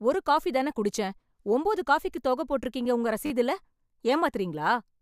ஒரு காபி தான குடிச்சேன், ஒன்பது காபிக்கு தொகை போற்றுகீங்க உங்க ரசீதுல? ஏமாத்துறீங்களா?